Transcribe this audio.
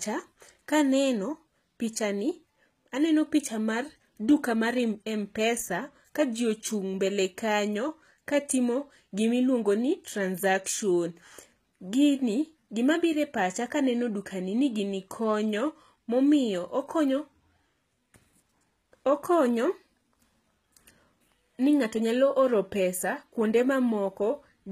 kaneno pichani. Aneno picha mar duka mar mpesa ka ji ochung' mbele kanyo katimo gima iluongo ni transaction. Gini gimabiro e pacha kaneno dukani ni gini konyo momiyo okonyo okonyo ni ng'ato nyalo oro pesa kuonde mamoko